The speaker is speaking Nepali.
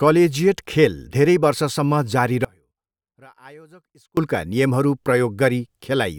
कलेजियट खेल धेरै वर्षसम्म जारी स्कुलका नियमहरू प्रयोग गरी खेलाइयो।